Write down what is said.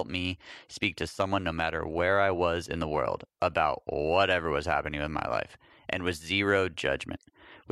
me speak to someone no matter where I was in the world about whatever was happening with my life and with zero judgment.